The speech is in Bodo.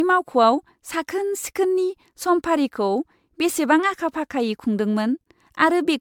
मावख'आव साखोन सिखोननि समफारिखौ बेसेबां आखा फाखायै खुंदोंमोन आरो